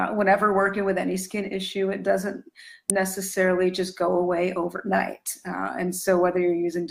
whenever working with any skin issue, it doesn't necessarily just go away overnight. Uh, and so whether you're using